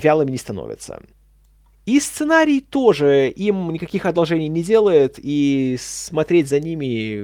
вялыми не становятся. И сценарий тоже им никаких одолжений не делает, и смотреть за ними,